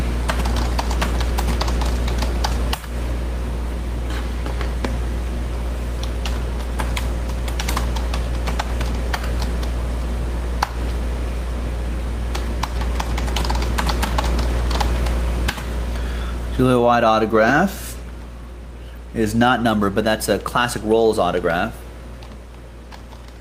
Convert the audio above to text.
Jaleel White autograph is not numbered, but that's a classic Roles autograph.